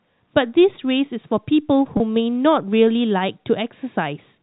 but this race is for people who may not really like to exercise